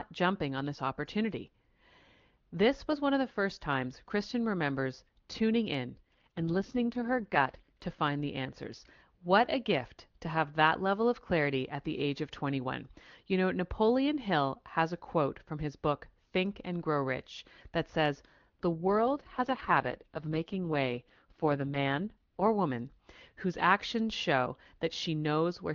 jumping on this opportunity? This was one of the first times Kristen remembers tuning in and listening to her gut to find the answers. What a gift to have that level of clarity at the age of 21. You know, Napoleon Hill has a quote from his book, Think and Grow Rich that says, The world has a habit of making way for the man or woman whose actions show that she knows where